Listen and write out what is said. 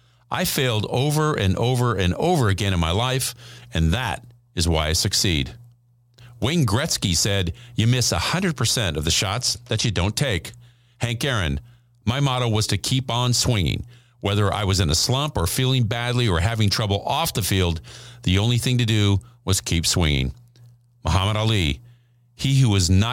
I failed over and over and over again in my life, and that is why I succeed. Wayne Gretzky said, You miss 100% of the shots that you don't take. Hank Aaron, my motto was to keep on swinging. Whether I was in a slump or feeling badly or having trouble off the field, the only thing to do was keep swinging. Muhammad Ali, he who is not